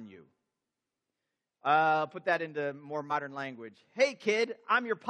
you? Uh, put that into more modern language. Hey, kid, I'm your